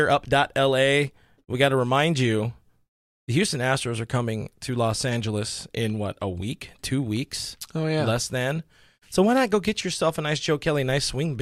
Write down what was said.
GearUp.LA. We got to remind you, the Houston Astros are coming to Los Angeles in what a week, two weeks. Oh yeah, less than. So why not go get yourself a nice Joe Kelly, nice swing